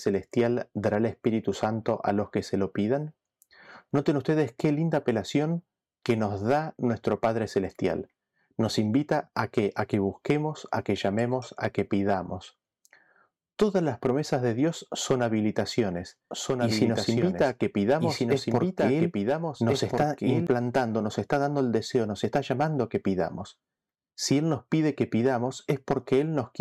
Celestial dará el Espíritu Santo a los que se lo pidan? Noten ustedes qué linda apelación que nos da nuestro Padre Celestial. Nos invita a que, a que busquemos, a que llamemos, a que pidamos. Todas las promesas de Dios son habilitaciones, y si nos invita a que pidamos es porque Él nos está implantando, nos está dando el deseo, nos está llamando a que pidamos. Si Él nos pide que pidamos es porque Él nos